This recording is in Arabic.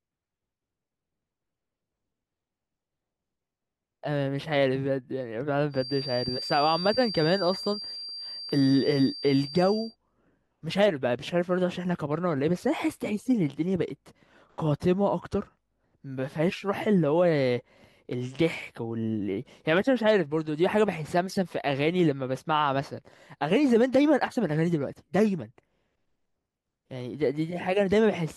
أنا مش عارف بجد يعني فعلا بجد مش عارف بس عامة كمان أصلا ال ال الجو مش عارف بقى مش عارف برضه عشان احنا كبرنا ولا ايه بس انا حاسس تحس ان الدنيا بقت قاتمه اكتر ما فيهاش روح اللي هو الضحك وال يعني مثلا مش عارف برضه دي حاجه بحسها مثلا في اغاني لما بسمعها مثلا اغاني زمان دايما احسن من اغاني دلوقتي دايما يعني دي, دي, دي حاجه انا دايما